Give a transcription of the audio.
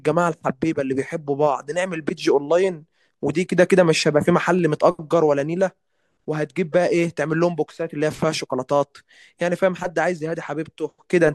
الجماعه الحبيبه اللي بيحبوا بعض نعمل بيدج اونلاين ودي كده كده مش هيبقى في محل متأجر ولا نيله وهتجيب بقى ايه تعمل لهم بوكسات اللي هي فيها شوكولاتات يعني فاهم حد عايز يهادي حبيبته كده